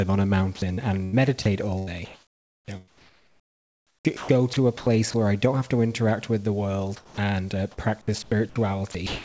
live on a mountain and meditate all day. You know, g- go to a place where I don't have to interact with the world and uh, practice spirituality.